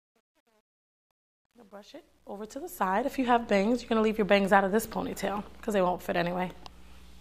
going to take your hair, you're going to brush it over to the side. If you have bangs, you're going to leave your bangs out of this ponytail because they won't fit anyway.